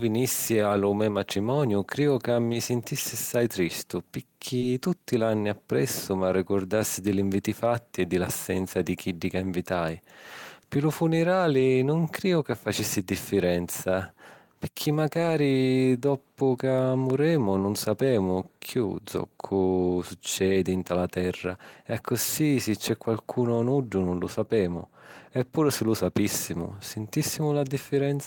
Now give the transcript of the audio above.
vinissi a lu me matrimoniu crìu ca mi sintissi assai tristu, picchì pi tutti l’anni appressu m’arricurdassi di l’inviti fatti e di l’assenza di chiddi ca invitai. Pi lu funerali nun crìu ca facissi diffirenza, picchì macari doppu ca muremu nun sapemu chiù zoccu succedi nta la terra, e accussì si c’è qualcunu o nuddu nun lu sapemu. E puru si lu sapissimu, sintìssimu la diffirenza?